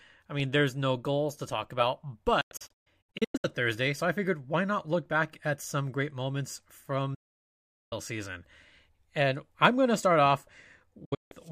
I mean, there's no Gulls to talk about, but it is a Thursday, so I figured why not look back at some great moments from season. And I'm going to start off with